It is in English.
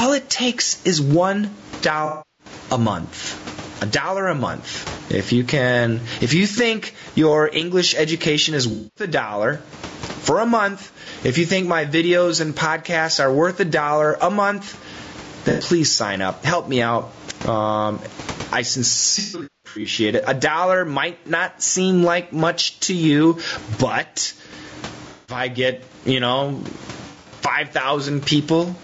it takes is one dollar a month. A dollar a month. If you can, if you think your English education is dollar for a month, if you think my videos and podcasts are worth a dollar a month, then please sign up. Help me out. Um, I sincerely appreciate it. A dollar might not seem like much to you, but I get, you know, 5,000 people